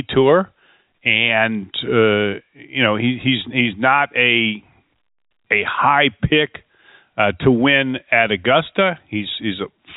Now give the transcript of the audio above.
tour, and uh, you know he, he's he's not a a high pick uh, to win at Augusta. He's he's a